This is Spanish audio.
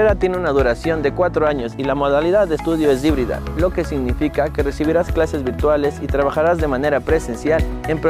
tiene una duración de cuatro años y la modalidad de estudio es híbrida, lo que significa que recibirás clases virtuales y trabajarás de manera presencial en